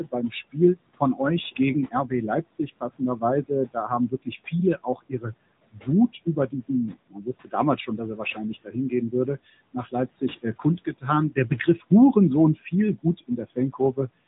beim Spiel von euch gegen RB Leipzig passenderweise, da haben wirklich viele auch ihre Wut über diesen, man wusste damals schon, dass er wahrscheinlich dahin gehen würde, nach Leipzig äh, kundgetan. Der Begriff Hurensohn fiel gut in der Fankurve,